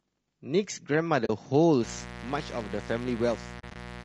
Nick's grandmother holds much of the family wealth